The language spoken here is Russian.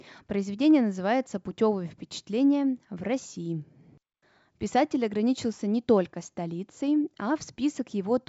Произведение называется «Путевые впечатления в России». Писатель ограничился не только столицей, а в список его